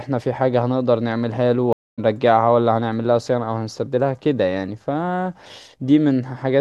احنا في حاجة هنقدر نعملها له وهنرجعها ولا هنعمل لها صيانة او هنستبدلها كده يعني ف دي من الحاجات